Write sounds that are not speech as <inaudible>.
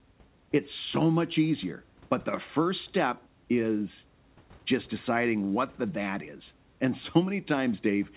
it's so much easier. But the first step is just deciding what the that is. And <laughs> so many times, Dave,